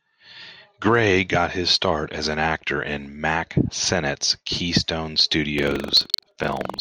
Grey got his start as an actor in Mack Sennett's Keystone Studios films.